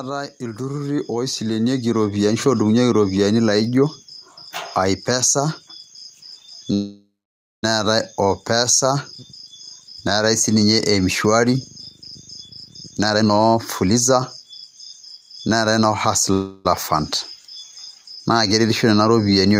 ilturrurri oshi oisilenunyieki ashu oodumunyieki iropiyiani laijo, Ai pesa, neetae okesha neetae sii ninye Mswari neetae noo fuluza neetae noo haslafund. Naa keretisho Nena ropiyiani